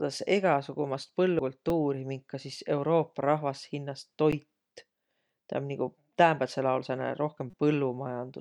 egäsugust põllukultuuri, minka sis Euruupa rahvas hinnäst toit. Tä om nigu täämbätsel aol nigu rohkõmb põllumajandusmaa.